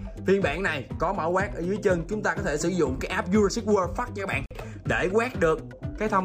phiên bản này có mở quét ở dưới chân chúng ta có thể sử dụng cái app Jurassic World Park nha các bạn để quét được cái thông